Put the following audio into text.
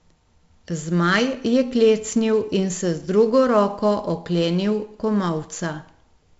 Zmaj je klecnil in se z drugo roko oklenil komolca.